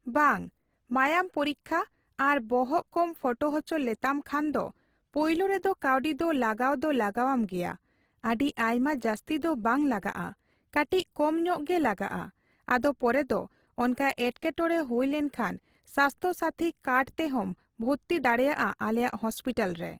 ᱵᱟᱝ᱾ ᱢᱟᱭᱟᱝ ᱯᱩᱨᱤᱠᱠᱷᱟ ᱟᱨ ᱵᱚᱦᱚᱜ ᱠᱚᱢ ᱯᱷᱚᱴᱳ ᱦᱚᱪᱚ ᱞᱮᱛᱟᱢ ᱠᱷᱟᱱ ᱫᱮ ᱯᱳᱭᱞᱳ ᱨᱮᱫᱚ ᱠᱟᱣᱰᱤ ᱫᱚ ᱞᱟᱜᱟᱣ ᱫᱚ ᱞᱟᱜᱟᱣᱟᱢ ᱜᱮᱭᱟ᱾ ᱟᱹᱰᱤ ᱟᱭᱢᱟ ᱡᱟᱹᱥᱛᱤ ᱫᱚ ᱵᱟᱝ ᱞᱟᱜᱟᱜᱼᱟ, ᱠᱟᱴᱤᱪ ᱠᱚᱢ ᱧᱚᱜ ᱜᱮ ᱞᱟᱜᱟᱜᱼᱟ᱾ ᱟᱫᱚ ᱯᱚᱨᱮ ᱫᱚ ᱚᱱᱠᱟ ᱮᱴᱠᱮᱴᱯᱲᱮ ᱦᱩᱭᱞᱮᱱᱠᱷᱟᱱ ᱥᱟᱥᱛᱷᱚ ᱥᱟᱛᱷᱤ ᱠᱟᱨᱰ ᱛᱮᱦᱚᱸᱢ ᱵᱷᱚᱨᱛᱤ ᱫᱟᱲᱮᱭᱟᱜᱼᱟ ᱟᱞᱮᱭᱟᱜ ᱦᱚᱥᱯᱤᱴᱟᱞ ᱨᱮ,